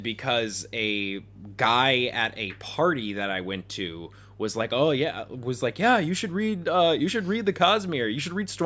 because a guy at a party that I went to was like, "Oh yeah," was like, "Yeah, you should read, uh, you should read the Cosmere. You should read